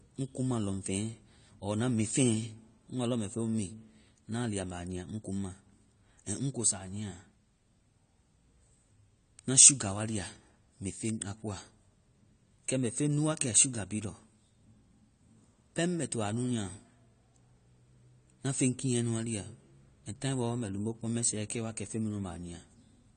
kuŋma lɔŋfeŋ ` na mi feŋ. Ŋ wa lɔ mɛ feŋ mu mi, na lia mɛ a ma ŋ kuŋma. And ŋ kosa nyia. Ŋna shuga wa lia mifeŋ ka koa. Kɛ mbɛ feŋnu wa kɛ shugaɔ pɛŋ mbɛ to anu nyia. Ŋna feŋ kinyae nu wa lia. And táai bɔɔ mbɛ lumokpɔmɛsɛ kɛ wakɛ feŋ mɛ nuɔ mbɛ a nyia.